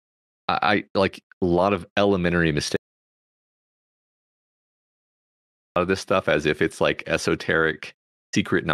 I, I like a lot of elementary mistakes lot of this stuff as if it's like esoteric secret